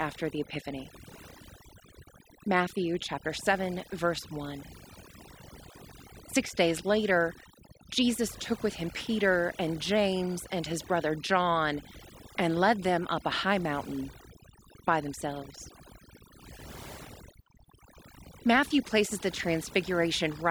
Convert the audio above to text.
after the Epiphany. Matthew chapter 7, verse 1. Six days later, Jesus took with him Peter and James and his brother John and led them up a high mountain by themselves. Matthew places the transfiguration